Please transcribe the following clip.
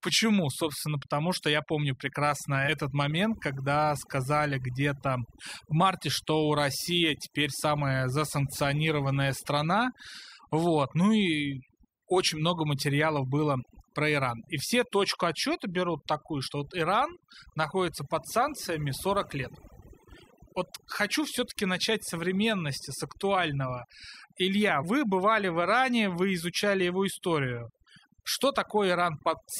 Почему? Собственно, потому что я помню прекрасно этот момент, когда сказали где-то в марте, что у России теперь самая засанкционированная страна. Вот. Ну и очень много материалов было про Иран. И все точку отчета берут такую, что вот Иран находится под санкциями 40 лет. Вот хочу все-таки начать с современности, с актуального. Илья, вы бывали в Иране, вы изучали его историю. Что такое Иран под